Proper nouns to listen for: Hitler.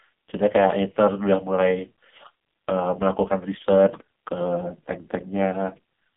Jadi kayak Hitler udah mulai eh, melakukan riset ke tank-tanknya